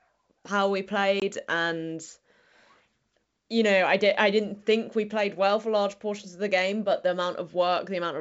how we played and you know, I did I didn't think we played well for large portions of the game, but the amount of work, the amount